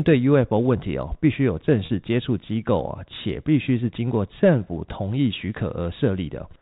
对 UFO 问题哦，必须有正式接触机构啊，且必须是经过政府同意许可而设立的。